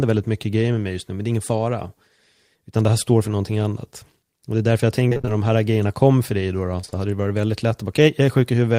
väldigt mycket grejer med mig just nu, men det är ingen fara, utan det här står för någonting annat. Och det är därför jag tänker att när de här grejerna kom för dig då, då så hade det varit väldigt lätt att okej, okay, jag är sjuk i huvudet,